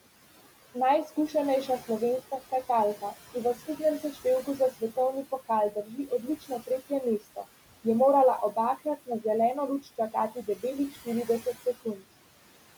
Najizkušenejša slovenska skakalka, ki v skupnem seštevku za svetovni pokal drži odlično tretje mesto, je morala obakrat na zeleno luč čakati debelih štirideset sekund.